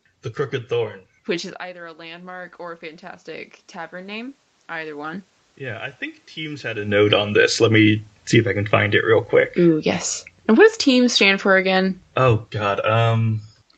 The crooked thorn. Which is either a landmark or a fantastic tavern name. Either one. Yeah, I think TEAMS had a note on this. Let me see if I can find it real quick. Ooh, yes. And what does TEAMS stand for again? Oh, God. Um.